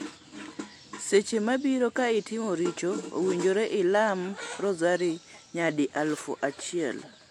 Seche mabiro ka itimo richo, owinjore ilam rosary nyadi aluf achiel.